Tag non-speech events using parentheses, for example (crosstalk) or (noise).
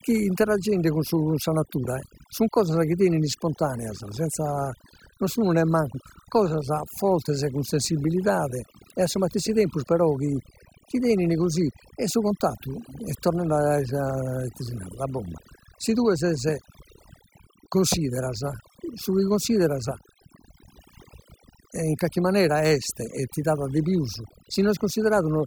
chi (unintelligible) cun su cun sa natura sun cosas chi ti 'enin ispontaneas senza, non sun nemmancu cosas fortes cun sensibilidade e a su matessi tempus però, chi chi ti 'enin così, est su cuntattu torrende (unintelligible) ite di narat, a bomba, si tue ses consideras, su chi consideras e in carchi manera est e ti dat de pius, si no est consideradu no